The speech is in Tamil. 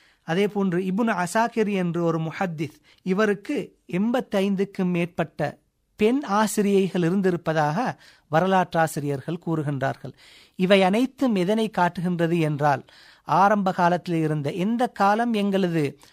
அதே போன்று இபுன் அசாகிர் என்று ஒரு முஹத்தித் இவருக்கு எண்பத்தைந்துக்கும் மேற்பட்ட பெண் ஆசிரியைகள் இருந்திருப்பதாக வரலாற்றாசிரியர்கள் கூறுகின்றார்கள் இவை அனைத்தும் எதனை காட்டுகின்றது என்றால் ஆரம்ப காலத்தில் இருந்த எந்த காலம் எங்களது